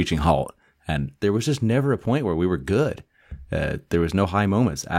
halt. And there was just never a point where we were good. Uh, there was no high moments